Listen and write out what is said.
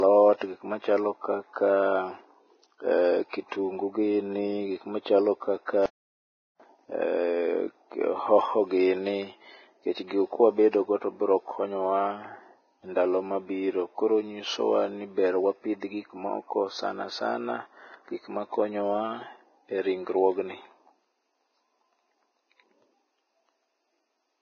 alot, gik machalo kaka kitungugini, gik machalo kaka hoho gini nikech gigo kwa bedo go to biro konyowa ndalo mabiro, Koro nyisowa ber wapidh gikmoko sanasana gik makonyowa,e ringruogni.